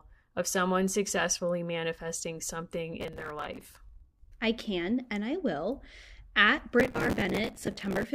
of someone successfully manifesting something in their life? I can, and I will. At Brit R. Bennett, September